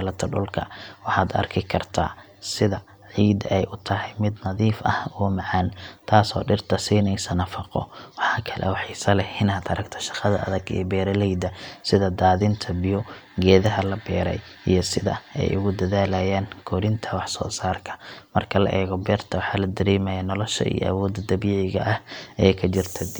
yeelato dhulka, waxaad arki kartaa sida ciidda ay u tahay mid nadiif ah oo macaan, taasoo dhirta siinaysa nafaqo. Waxa kale oo xiiso leh inaad aragto shaqada adag ee beeralayda, sida daadinta biyo, geedaha la beeray, iyo sida ay ugu dadaalayaan korinta wax-soo-saarka. Marka la eego beerta, waxaa la dareemayaa nolosha iyo awoodda dabiiciga ah ee ka jirta